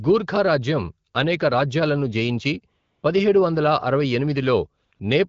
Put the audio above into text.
గూర్ఖా రాజ్యం అనేక రాజ్యాలను జయించి పదిహేడు వందల అరవై ఎనిమిదిలో